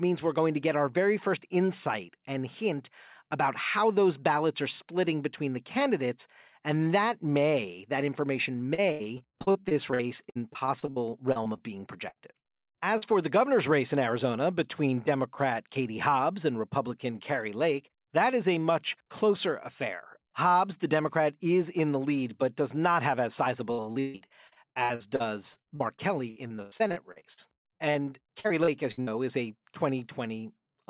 means we're going to get our very first insight and hint about how those ballots are splitting between the candidates. And that may, that information may put this race in possible realm of being projected. As for the governor's race in Arizona between Democrat Katie Hobbs and Republican Kari Lake, that is a much closer affair. Hobbs, the Democrat, is in the lead, but does not have as sizable a lead as does Mark Kelly in the Senate race. And Kari Lake, as you know, is a 2020